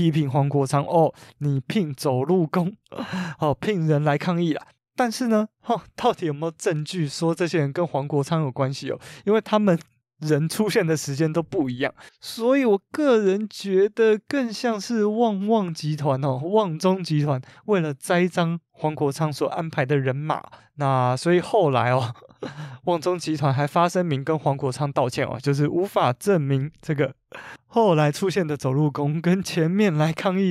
评黄国昌哦，你聘走路工哦，聘人来抗议啊。但是呢，哈，到底有没有证据说这些人跟黄国昌有关系哦？因为他们人出现的时间都不一样，所以我个人觉得更像是旺旺集团哦、旺中集团为了栽赃黄国昌所安排的人马，那所以后来哦。旺中集团还发声明跟黄国昌道歉哦，就是无法证明这个后来出现的走路工跟前面来抗议